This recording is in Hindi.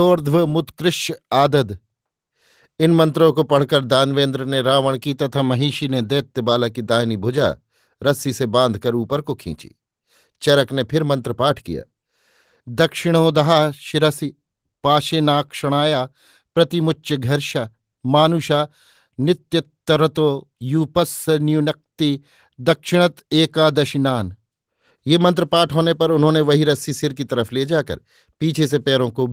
परिव्योर्ध्वमुत्कृष्य आदद इन मंत्रों को पढ़कर दानवेंद्र ने रावण की तथा महिषी ने दैत्य बाला की दाहिनी भुजा रस्सी से बांधकर ऊपर को खींची चरक ने फिर मंत्र पाठ किया दक्षिणोदहा शिरसि पाशेनाक्षणाया प्रतिमुच्च घर्ष मानुषा नित्यतरतो यूपस्स न्यूनक्ति दक्षिणत एकादशिनान ये मंत्र पाठ होने पर उन्होंने वही रस्सी सिर की तरफ ले जाकर पीछे से पैरों को